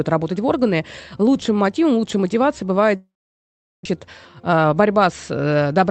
работать в органы, лучшим мотивом, лучшей мотивацией бывает значит, э, борьба с э, добра